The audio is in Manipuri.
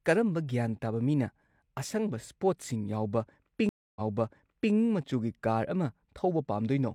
ꯀꯔꯝꯕ ꯒ꯭ꯌꯥꯟ ꯇꯥꯕ ꯃꯤꯅ ꯑꯁꯪꯕ ꯁ꯭ꯄꯣꯠꯁꯤꯡ ꯌꯥꯎꯕ ꯄꯤꯡꯛ ꯃꯆꯨꯒꯤ ꯀꯥꯔ ꯑꯃ ꯊꯧꯕ ꯄꯥꯝꯗꯣꯏꯅꯣ?